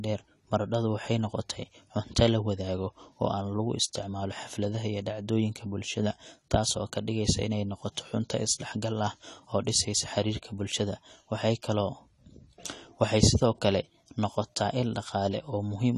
dheer, baradhadu waxay noqotay cunto la wadaago oo aan lagu isticmaalo xafladaha iyo dhacdooyinka bulshada, taas oo ka dhigeysa inay noqoto cunto isdhexgal ah oo dhisaysa xiriirka bulshada. Waxay kaloo , Waxay sidoo kale noqotaa il dhaqaale oo muhiim